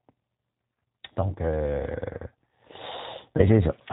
Donc. c'est ça. Hein?